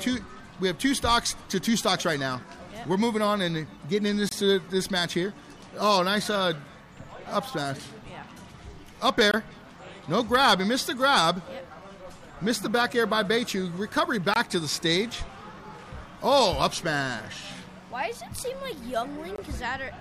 two. We have two stocks to two stocks right now. Yep. We're moving on and getting into this, this match here. Oh, nice uh, up smash. Yeah. Up air. No grab. He missed the grab. Yep. Missed the back air by Baechu. Recovery back to the stage. Oh, up smash. Why does it seem like Young Link is actually